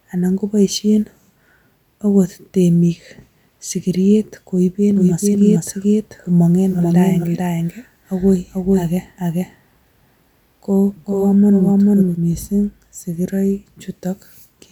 anan koboisien agot temik sigiriet koiben mosiget komong en oldo agenge agoi age. Ko bo komonut mising sigiroichuto